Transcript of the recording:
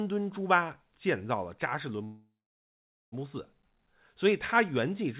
敦朱巴建造了扎什伦布寺。所以他圆寂之